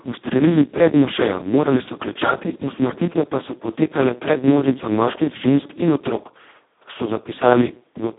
ustrelili pred mošejo, morali so klečati, usmrtitve pa so potekale pred množico moških, žensk in otrok, so zapisali v